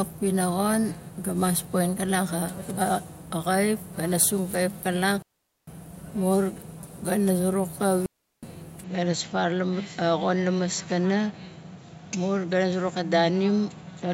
kwin a xon ga mas poin kalak xaif ga na sung kaif kalak mur ga na zuruk a ga na s'far la ma- a xon la maskana mur ga na zuruk a daanim ga